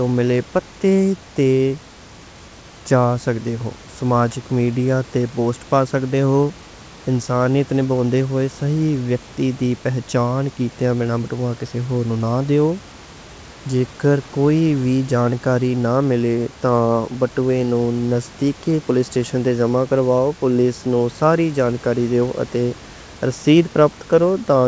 ملے پتے تے جا سکدے او۔ سماجی میڈیا تے پوسٹ پا سکدے او تاکہ صحیح بندے دی شناخت کِتی جا سکے۔ جے کوئی وی جانکاری نہ لبھے تاں بٹوا نوں نزدیکی پولیس سٹیشن تے جمع کراؤ تے پولیس نوں ساری جانکاری دیو۔ رسید حاصل کرو تاں